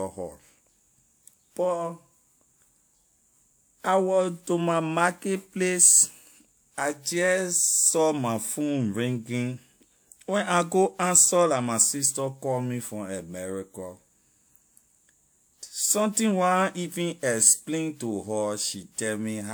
her but I wor to my markay place I jeh saw my phone ringing when I go answer la my sister calling me from america something where I even explain to her she tell me how